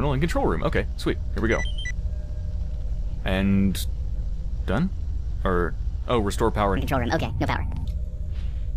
and control room. Okay, sweet. Here we go. And... done? Or... oh, restore power in control room. Okay, no power.